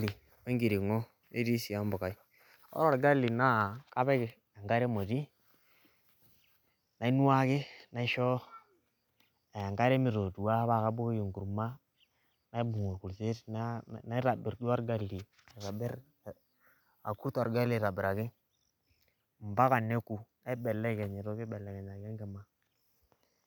wenkiringo netii sii empukai. ore orgali, naa kapik enkare emoti, nainuaki, naisho enkare mitootuaa paa kabukoki enkurma, naibung orkurtet. naitaa duo orgali aitobir akurt ogali aitobiraki, mpaka neku. naibeleny aitoki aibelekenyaki enkima.